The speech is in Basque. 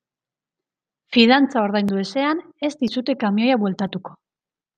Fidantza ordaindu ezean ez dizute kamioia bueltatuko.